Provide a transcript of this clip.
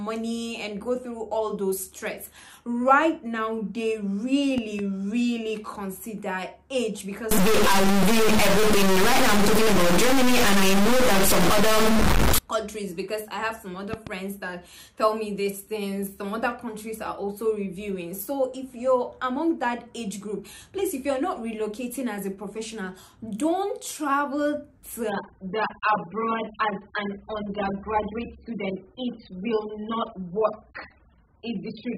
money and go through all those stress right now they really really consider age because they are reviewing everything right now i'm talking about germany and i know that some other countries because I have some other friends that tell me these things. Some other countries are also reviewing. So if you're among that age group, please, if you're not relocating as a professional, don't travel to the abroad as an undergraduate student. It will not work is the truth